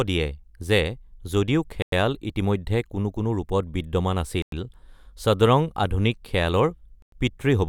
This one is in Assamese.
দিয়ে যে যদিও খিয়াল ইতিমধ্যে কোনো ৰূপত বিদ্যমান আছিল, সদৰং আধুনিক খিয়ালৰ পিতৃ হ'ব